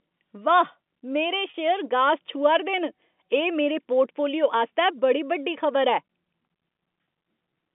वाह्, मेरे शेयर गास छूहा 'रदे न! एह् मेरे पोर्टफोलियो आस्तै बड़ी बड्डी खबर ऐ।